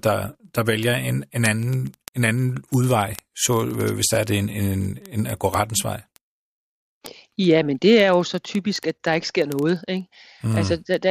der, der vælger en, en, anden, en anden udvej, så, øh, hvis der er det en, en, en at gå rettens vej. Ja, men det er jo så typisk, at der ikke sker noget. Ikke? Mm. Altså, der, der er